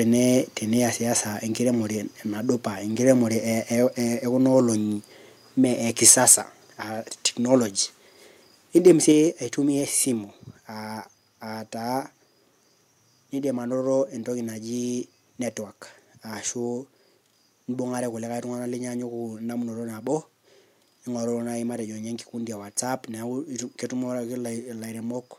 teniyas yas enkiremore nadupa, enkiremore ekuna olong'i, naa ekisasa naa teknoji, eidim sii aitumiya esimu aataa keidim anoto entoki najii network sshu imbung'are ilkulikae tungana le murua nabo, nitumorere naji matejo enkikundi e WhatsApp neaku ketumore ake lairemok